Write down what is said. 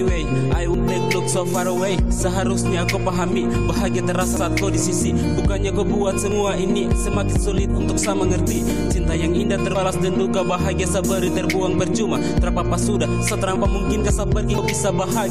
anyway. I want them look so far away. Seharusnya kau pahami bahagia terasa saat kau di sisi. Bukannya kau buat semua ini semakin sulit untuk sama ngerti. Cinta yang indah terbalas dan duka bahagia sabar terbuang percuma. Terpapa sudah, setelah mengapa mungkin sabar kau bisa bahagia.